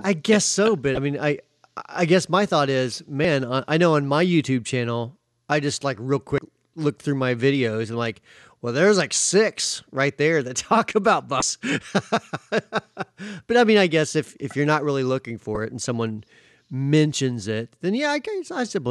I guess so, but mean, I I guess my thought is, man, I know on my YouTube channel, I just like real quick look through my videos and like, well, there's like six right there that talk about buffers. but I mean, I guess if if you're not really looking for it and someone mentions it, then yeah, I guess I suppose